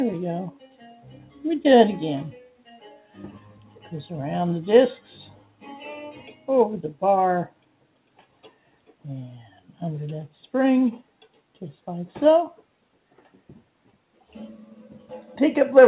go. Let me do it again. Goes around the discs, over the bar, and under that spring, just like so take up lever